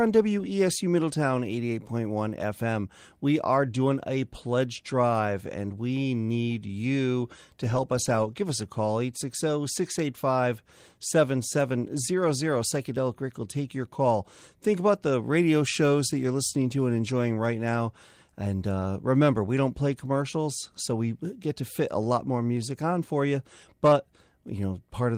on WESU Middletown 88.1 FM. We are doing a pledge drive, and we need you to help us out. Give us a call, 860 685 7700. Psychedelic Rick will take your call. Think about the radio shows that you're listening to and enjoying right now. And uh, remember, we don't play commercials, so we get to fit a lot more music on for you. But you know, part of